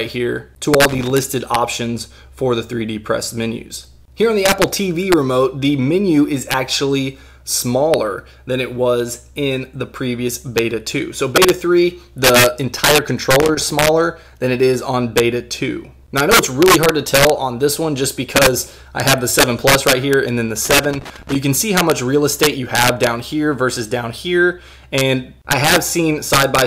here to all the listed options for the 3D press menus. Here on the Apple TV remote, the menu is actually smaller than it was in the previous beta 2. So beta 3, the entire controller is smaller than it is on beta 2. Now I know it's really hard to tell on this one just because I have the 7 Plus right here and then the 7, but you can see how much real estate you have down here versus down here. And I have seen side by